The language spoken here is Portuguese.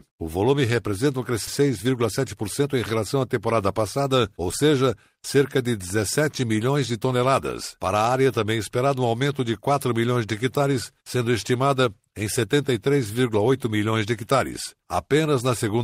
O volume representa um crescimento 6,7% em relação à temporada passada, ou seja, cerca de 17 milhões de toneladas. Para a área também esperado um aumento de 4 milhões de hectares, sendo estimada em 73,8 milhões de hectares. Apenas na segunda